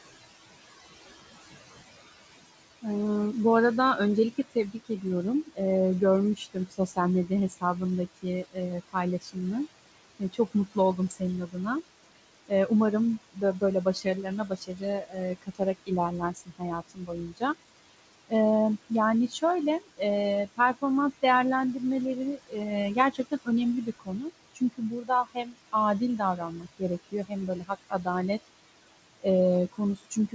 Ee, bu arada öncelikle tebrik ediyorum. Ee, görmüştüm sosyal medya hesabındaki e, paylaşımını. E, çok mutlu oldum senin adına. E, umarım da böyle başarılarına başarı e, katarak ilerlersin hayatın boyunca. Eee, yani şöyle eee, performans değerlendirmeleri eee, gerçekten önemli bir konu. Çünkü burada hem adil davranmak gerekiyor hem böyle hak adalet eee, konusu. Çünkü